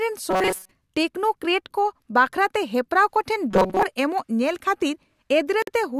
ᱥᱚᱨᱮᱥ ᱴᱮᱠᱱᱳᱠᱨᱮᱴ ᱠᱚ ᱵᱟᱠᱷᱨᱟᱛᱮ ᱦᱮᱯᱨᱟᱣ ᱠᱚ ᱴᱷᱮᱱ ᱰᱚᱜᱚᱨ ᱮᱢᱚᱜ ᱧᱮᱞ ᱠᱷᱟᱹᱛᱤᱨ ᱮᱫᱽᱨᱮᱛᱮ